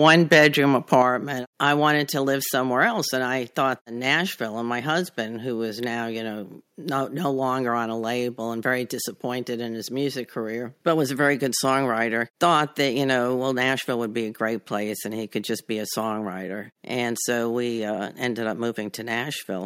one bedroom apartment. I wanted to live somewhere else. And I thought Nashville and my husband, who was now, you know, no, no longer on a label and very disappointed in his music career, but was a very good songwriter, thought that, you know, well, Nashville would be a great place and he could just be a songwriter. And so we uh, ended up moving to Nashville.